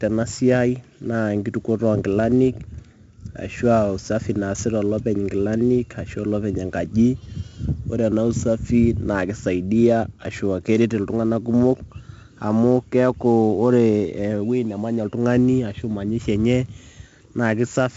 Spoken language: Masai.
tenasiai naa enkitukuoto onkilanik ashua usafi naasita olopeny inkilanik ashu olopeny enkaji ore ena usafi naa kisaidia ashu keret iltung'anak kumok amu keeku ore ewueji nemanya oltung'ani ashu manyisho enye naa kisafi